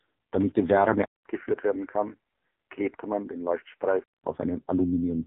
Damit die Wärme abgeführt werden kann, klebt man den Leuchtstreifen auf einen Aluminiumträger.